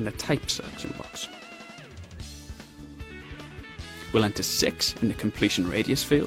in the type selection box. We'll enter 6 in the completion radius field,